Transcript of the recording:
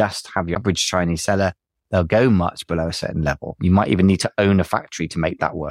just have your average Chinese seller, they'll go much below a certain level. You might even need to own a factory to make that